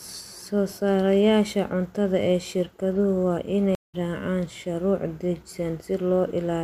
Soosaarayaasha cuntada ee shirkadu waa inay raacaan shuruuc dejisan si loo ilaaliyo